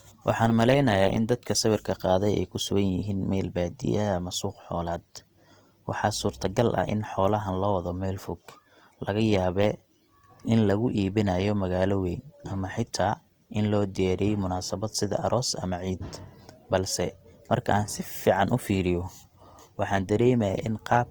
Waxaan maleeynaya in dadka sawiirka qaade aay kusugan yihiin meel baadiya ah ama suuq xoolaad, waxaa surta gal in xoolahan loo wado meel fog, laga yaaba in lagu iibinaayo magaalo weyn ama xitaa in loo diyaariye munasabad sida aroos ama ciid, balse marka aan sifican ufiiriyo waxaan dareemaya in qaabka